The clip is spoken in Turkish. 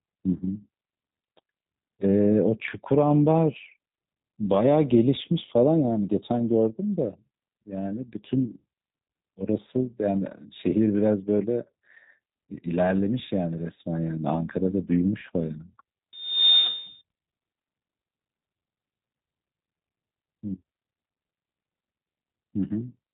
hı hı. Ee, o Çukur Ambar bayağı gelişmiş falan yani geçen gördüm de yani bütün Orası yani şehir biraz böyle ilerlemiş yani resmen yani. Ankara'da büyümüş bayağı. Hı hı. hı.